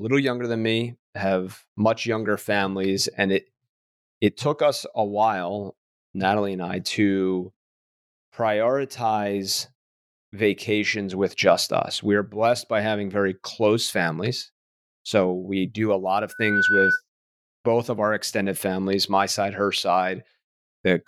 little younger than me, have much younger families, and it it took us a while, Natalie and I, to prioritize vacations with just us. We are blessed by having very close families. So we do a lot of things with both of our extended families, my side, her side. The